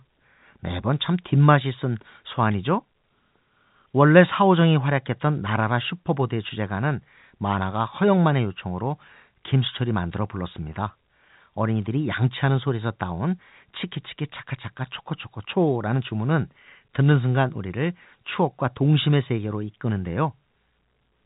매번 참 뒷맛이 쓴 소환이죠. 원래 사우정이 활약했던 나라라 슈퍼보드의 주제가는 만화가 허영만의 요청으로 김수철이 만들어 불렀습니다. 어린이들이 양치하는 소리에서 따온 치키치키 차카차카 초코초코초라는 주문은 듣는 순간 우리를 추억과 동심의 세계로 이끄는데요.